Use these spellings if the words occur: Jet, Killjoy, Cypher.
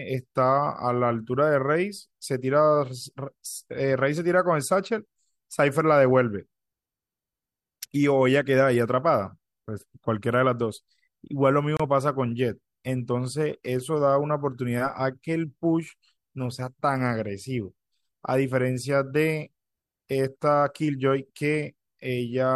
está a la altura de Rey, se tira, eh, Rey se tira con el satchel, Cypher la devuelve y o ella queda ahí atrapada, pues cualquiera de las dos. Igual lo mismo pasa con Jet. Entonces eso da una oportunidad a que el push no sea tan agresivo. A diferencia de esta Killjoy que ella,